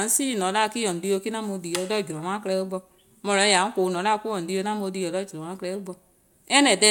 'on 'si :on 'da me-: :on 'di :me-: 'an mu di 'de zorn-a klehkpeh bo, mor :mor :on 'ya 'on :koo: on 'da or-: di 'o or-: 'an mu di-' 'de zorn-a 'we-a' klehkpeh bo, any deh